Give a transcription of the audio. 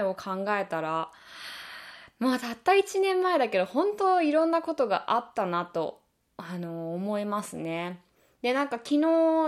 を考えたらまあたった1年前だけど本当いろんなことがあったなとあの思いますね。でなんか昨